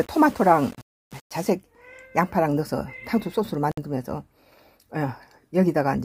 토마토랑 자색 양파랑 넣어서 탕수 소스를 만들면서, 어, 여기다가